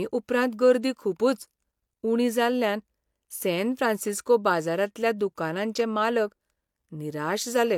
धामीउपरांत गर्दी खूबच उणी जाल्ल्यान सॅन फ्रॅन्सिस्को बाजारांतल्या दुकानांचे मालक निराश जाले.